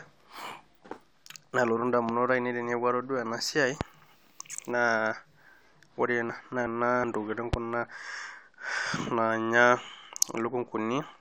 nalotu indamunot aainei tenadol ena siai naa ore enaa naa intokitin kuna naanya ilukunkuni